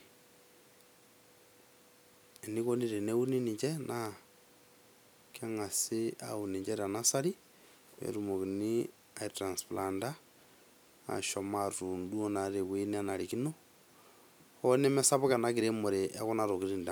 enikoni teneuni ninche naa kengasi auni ninche te nursery peetumokini aitransplanta ashom atuun tewuei naa nenarikino hoo nemesapuk enkiremore ekuna tokitin